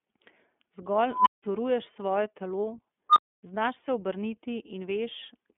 Zgolj nadzoruješ svoje telo, znaš se obrniti in veš,